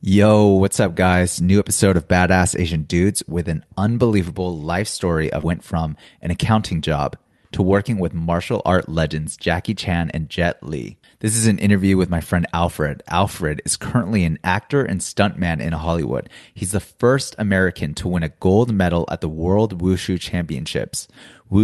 Yo, what's up, guys? New episode of Badass Asian Dudes with an unbelievable life story of went from an accounting job to working with martial art legends Jackie Chan and Jet Li. This is an interview with my friend Alfred. Alfred is currently an actor and stuntman in Hollywood. He's the first American to win a gold medal at the World Wushu Championships.